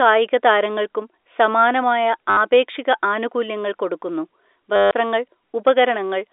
കായിക താരങ്ങൾക്കും സമാനമായ ആപേക്ഷിക ആനുകൂല്യങ്ങൾ കൊടുക്കുന്നു. വസ്ത്രങ്ങൾ, ഉപകരണങ്ങൾ,